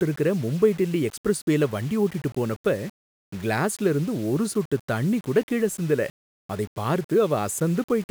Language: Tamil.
போட்டிருக்கிற மும்பை டெல்லி எக்ஸ்பிரஸ்வேல வண்டி ஓட்டிட்டுப் போனப்ப கிளாஸ்ல இருந்து ஒரு சொட்டு தண்ணி கூட கீழ சிந்தல, அதைப் பார்த்து அவ அசந்து போயிட்டா